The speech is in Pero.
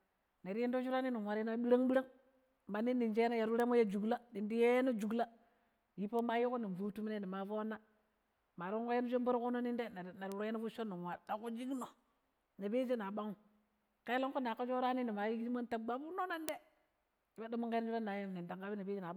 ni ta indo shurani ning wareno ya ɓirang-ɓirang, mandi ning sheno ya tureemo ya jugla nindi yiweno jugla yippa ma yiƙo ning fuutu minai ma tanƙo yino shumɓe tuƙuno nong te nda ruweno fuɗushon ning wa ƙpacco shiƙno na peje na bang'um kelengƙu neƙo shorani nima yu kijimom ta gɓapno nong te sheɗɗe munƙeno shuran na yum ning dang ƙabi na peje na